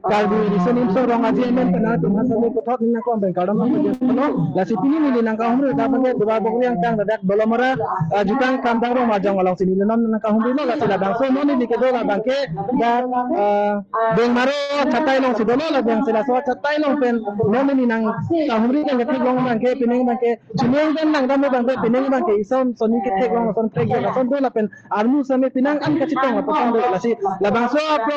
kalbi risen imso rong aji emen kana tumha sabu kuthot ninna ko ben kadama ko jetno lasi pini ni ni nangka humre da pande duba bokri yang kang dadak dolomara eh, jutang kandang ro majang walang sini non nangka humre no lasi dabang so moni ni kedo la ke da eh, beng maro catai long sidolo la bang sila so chatai long pen moni ni nang ka humre pen gatik long bangke pining ke chumeng ben nang damu bangke pining bangke isom soni ketek long son trek da son do la pen armu same pinang an kachitong atong do lasi la so